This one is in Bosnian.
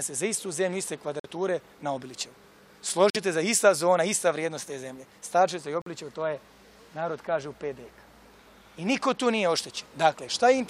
se za istu zemlju, iste kvadrature na Obilićevu. Složite za ista zona, ista vrijednost te zemlje. Stačevica i Obilićevu, to je, narod kaže, u PDK. I niko tu nije oštećen. Dakle, šta je